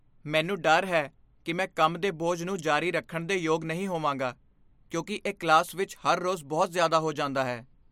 ਮੈਨੂੰ ਡਰ ਹੈ ਕਿ ਮੈਂ ਕੰਮ ਦੇ ਬੋਝ ਨੂੰ ਜਾਰੀ ਰੱਖਣ ਦੇ ਯੋਗ ਨਹੀਂ ਹੋਵਾਂਗਾ ਕਿਉਂਕਿ ਇਹ ਕਲਾਸ ਵਿੱਚ ਹਰ ਰੋਜ਼ ਬਹੁਤ ਜ਼ਿਆਦਾ ਹੋ ਜਾਂਦਾ ਹੈ।